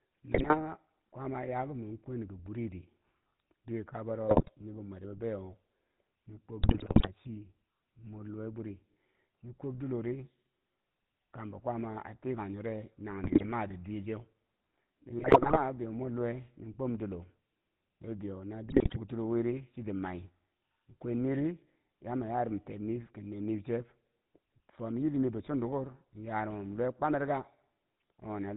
Nana. a kwaama yaki mo kwen ke buridi diket kabaro nyike mwor bebaiyo nyi kwob diilo kanghe chi mor lowe bweri nyikob dilori kambo kwaama a tikangnyo naghendo nyi mati diyechew nyiyalkaghem kanghe bebayo mor luwe nyin kwob dilo la bibeyo no dike chukturo wiri chiti mai kwen miri yama yarum teb miib ke neb meb cheb fewab yitib mibo chandugur nyarumum luwe kwamer ka? oh no